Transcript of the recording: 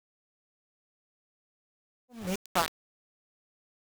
Entre-temps il a joué dans plusieurs courts métrages et quelques séries